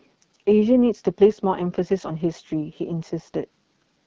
asia needs to place more emphasis on history he insisted